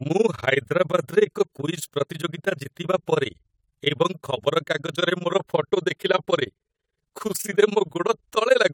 ମୁଁ ହାଇଦ୍ରାବାଦରେ ଏକ କୁଇଜ୍ ପ୍ରତିଯୋଗିତା ଜିତିବା ପରେ ଏବଂ ଖବରକାଗଜରେ ମୋର ଫଟୋ ଦେଖିଲା ପରେ ଖୁସିରେ ମୋ ଗୋଡ଼ ତଳେ